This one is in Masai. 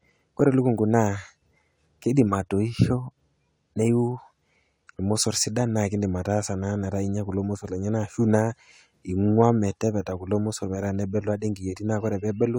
Kore elukungu naa keidim atoisho neiu ilmossor sidan naakeindim ataasa naa metaa inya kulo mossorr lenyena ashuu naa ing'uaa metepeta kulo mossorr ometaa nebelu ade inkiyuoitin naa ore peebelu